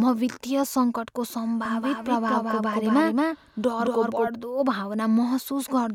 म वित्तीय सङ्कटको सम्भावित प्रभावको बारेमा डरको बढ्दो भावना महसुस